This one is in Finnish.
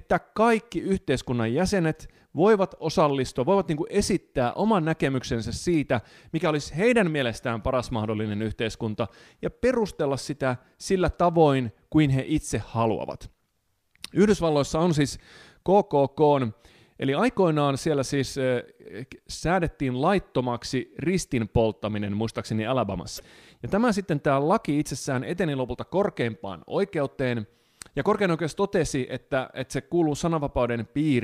että kaikki yhteiskunnan jäsenet voivat osallistua, voivat niin kuin esittää oman näkemyksensä siitä, mikä olisi heidän mielestään paras mahdollinen yhteiskunta, ja perustella sitä sillä tavoin kuin he itse haluavat. Yhdysvalloissa on siis KKK, eli aikoinaan siellä siis äh, säädettiin laittomaksi ristin polttaminen, muistaakseni Alabamassa. Ja tämä sitten tämä laki itsessään eteni lopulta korkeimpaan oikeuteen – ja korkein oikeus totesi, että, että se kuuluu sananvapauden piiriin,